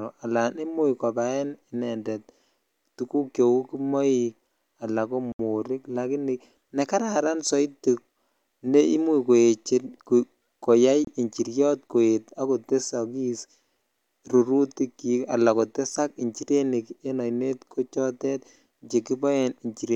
alaan imuch kobaen inendet tukuk cheuu kimoik alaan ko morik, lakini nekararan soiti neimuch koyai njiriot koet ak kotesokis rurutikyik alaa kotesak njirenik en oinet ko chotet chekiboen njirenik